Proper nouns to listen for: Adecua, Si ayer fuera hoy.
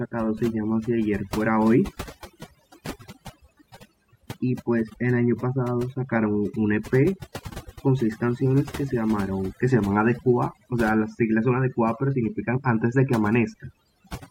sacado se llama Si ayer fuera hoy Y pues el año pasado sacaron un EP con seis canciones que se llamaron, que se llaman Adecua, o sea, las siglas son Adecua, pero significan antes de que amanezca.